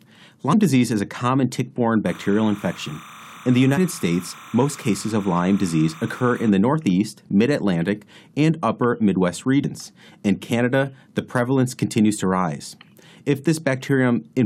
Lyme disease is a common tick borne bacterial infection. In the United States, most cases of Lyme disease occur in the Northeast, Mid Atlantic, and Upper Midwest regions. In Canada, the prevalence continues to rise. If this bacterium